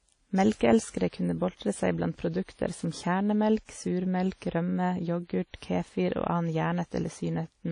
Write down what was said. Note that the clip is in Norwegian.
Melkeelskere kunne boltre seg blant produkter som kjernemelk, surmelk, rømme, yoghurt, kefir og annen gjærnet eller syrnet